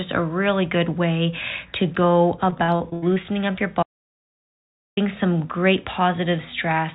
just a really good way to go about loosening up your putting some great positive stress